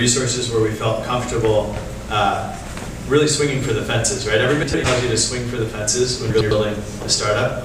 resources where we felt comfortable uh, really swinging for the fences, right? Everybody tells you to swing for the fences when you're building a startup,